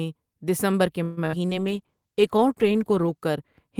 دسمبر کے مہینے میں ایک اور ٹرین کو روک کر